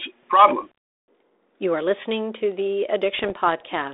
problem. You are listening to the Addiction Podcast,